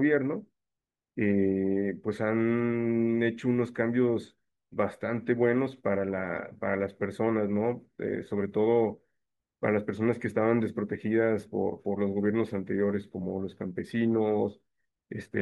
gobierno, eh, pues han hecho unos cambios bastante buenos para la, para las personas, ¿no? Eh, sobre todo a las personas que estaban desprotegidas por, por los gobiernos anteriores, como los campesinos, este,